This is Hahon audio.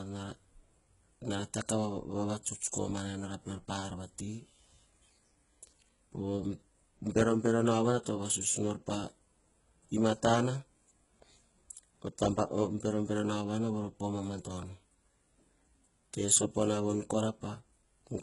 nara vavatsuts komana enokra peor. Hubam to vavasus nor pah ematana berobero nauva voro mamadono. Tesopona pah